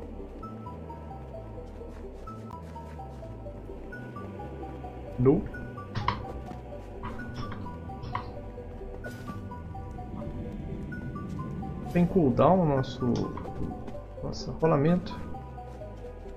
No. Tem cooldown nosso, nosso rolamento.